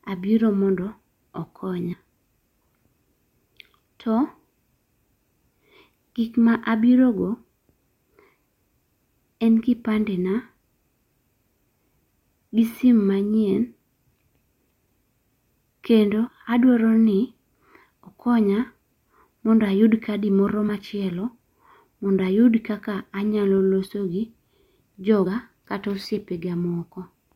abiro mondo okonya. To gik ma abiro go en kipande na gi sim manyien kendo adwaro ni okonya mondo ayud kadi moro machielo mond ayud kaka anyalo loso gi joga kata osiepe ga moko.